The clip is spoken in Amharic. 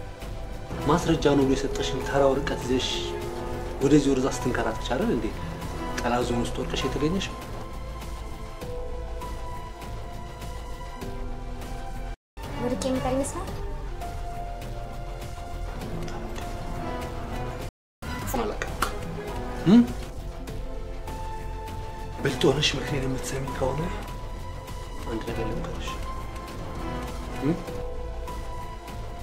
ማስረጃ ነው ብሎ የሰጠሽን ተራ ወረቀት ይዘሽ ወደዚህ ወደዛ ስትንከራተች አይደል እንዴ ጠላዞን ውስጥ ወርቀሽ የተገኘሽው? ነገር ይመስላል። እሱን አላውቅም። በልቶ ሆነሽ የምትሰሚ ከሆነ አንድ ነገር ልምከርሽ፣